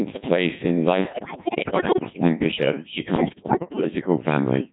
Place in Lytham Saint Annes, Lancashire, she comes from a political family.